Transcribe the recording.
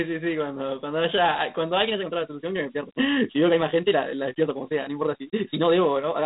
sí, sí, cuando, cuando haya, cuando alguien haya encontrado la solución, que me despierto. Si veo que hay más gente, la, la despierto como sea, no importa si, si no debo o no, agarro